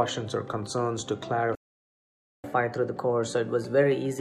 questions or concerns to clarify through the course. So it was very easy